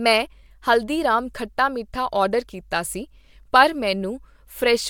ਮੈਂ ਹਲਦੀ ਰਾਮ ਖੱਟਾ ਮੀਠਾ ਆਰਡਰ ਕੀਤਾ ਸੀ, ਪਰ ਮੈਨੂੰ ਫਰੈਸ਼ੋ